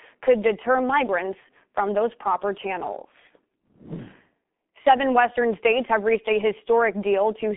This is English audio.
could deter migrants from those proper channels. Seven Western states have reached a historic deal to